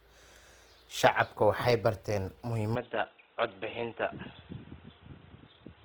Shacabku waxay barteen muhiimadda cod bixinta.